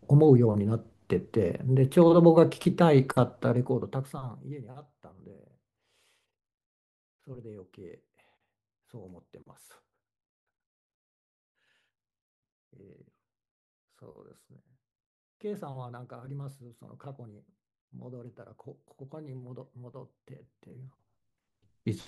思うようになってて、で、ちょうど僕が聴きたいかったレコードたくさん家にあったんで、それで余計そう思ってます。ええ、そうですね。K さんは何かありますその過去に戻れたらこ、ここに戻、戻ってっていう、いつ